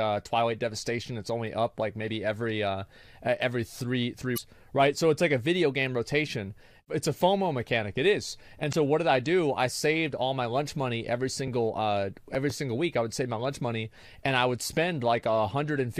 a uh, Twilight Devastation. It's only up like maybe every uh, every three three right? So it's like a video game rotation. It's a FOMO mechanic. It is. And so what did I do? I saved all my lunch money every single uh, every single week. I would save my lunch money and I would spend like a hundred and